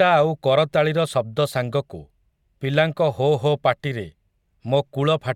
ଆଉ କରତାଳିର ଶଦ୍ଦ ସାଙ୍ଗକୁ, ପିଲାଙ୍କ ହୋ ହୋ ପାଟିରେ, ମୋ କୂଳ